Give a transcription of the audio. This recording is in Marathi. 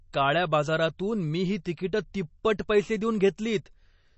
काळ्या बाजारातून मी ही तिकिटं तिप्पट पैसे देऊन घेतलीत